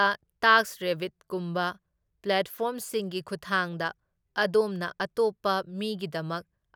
ꯇꯥꯛꯁꯔꯦꯕꯕꯤꯠꯀꯨꯝꯕ ꯄ꯭ꯂꯦꯠꯐꯣꯔꯝꯁꯤꯡꯒꯤ ꯈꯨꯠꯊꯥꯡꯗ, ꯑꯗꯣꯝꯅ ꯑꯇꯣꯞꯄ ꯃꯤꯒꯤꯗꯃꯛ